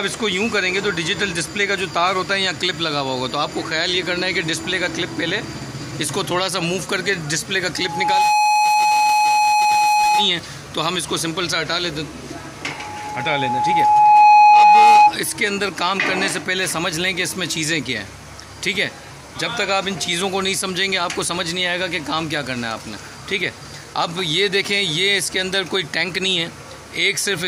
इसको यूँ करेंगे तो डिजिटल डिस्प्ले का जो तार होता है यहाँ क्लिप लगा हुआ होगा तो आपको ख्याल ये करना है कि डिस्प्ले का क्लिप पहले इसको थोड़ा सा मूव करके डिस्प्ले का क्लिप निकालें इसके बाद इसको हटाएं ठीक है अब इसमें नहीं है तो हम इसको सिंपल सा हटा लेते हटा लेते हैं ठीक है अब इसके अंदर काम करने से पहले समझ लें कि इसमें चीज़ें क्या हैं ठीक है जब तक आप इन चीज़ों को नहीं समझेंगे आपको समझ नहीं आएगा कि काम क्या करना है आपने ठीक है अब ये देखें ये इसके अंदर कोई टैंक नहीं है एक सिर्फ